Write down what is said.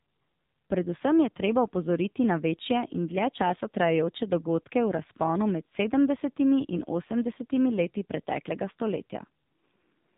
Predvsem je treba opozoriti na večje in dlje časa trajajoče dogodke v razponu med sedemdesetimi in osemdesetimi leti preteklega stoletja.